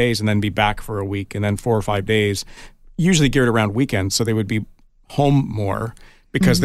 days and then be back for a week and then 4 or 5 days usually geared around weekends so they would be home more because mm-hmm.